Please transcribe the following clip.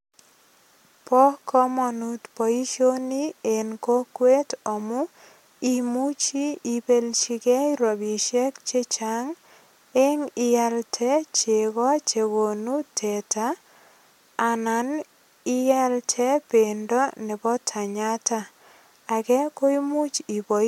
Bo komanut boisioni en kokwet amu imuchi ipelchigei ropisiek che chang eng ialte chego chegonu teta anan ialte bendo nebo tenyata. Age ko imuch